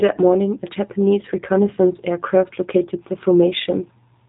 that morning, a Japanese reconnaissance aircraft located the formation.